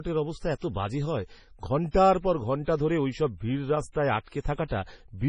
অবস্থা এত বাজে হয়। ঘণ্টার পর ঘণ্টা ধরে ওইসব ভিড় রাস্তায় আটকে থাকাটা